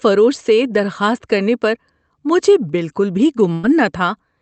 فروش سے درخواست کرنے پر مجھے بالکل بھی گمان نہ تھا